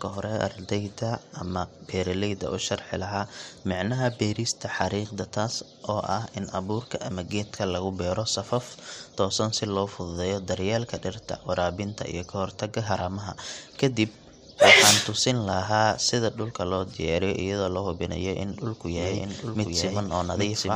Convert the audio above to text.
hore ardayda ama beeraleyda u sharxi lahaa micnaha beerista xariiqda taas oo ah in abuurka ama geedka lagu beero safaf toosan si loo fududeeyo daryeelka dhirta, waraabinta iyo ka hortagga haramaha kadib waxaan tusin lahaa sida dhulka loo diyaariyo iyadoo la hubinayo in dhulku yahay mid siman oo nadiif